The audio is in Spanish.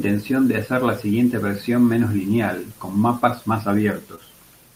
intención de hacer la siguiente versión menos lineal, con mapas más abiertos.